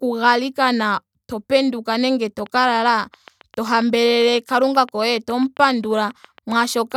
galikana to penduka nenge to ka lala to hambelele kalunga koye tomu pandula mwaashoka